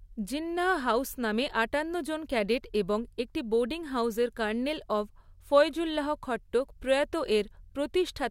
Jinnah house নামে আটান্ন জন ক্যাডেট এবং একটি বোর্ডিং হাউসের কর্নেল অবঃ ফয়জুল্লাহ খট্টক প্রয়াত এর প্রতিষ্ঠাতা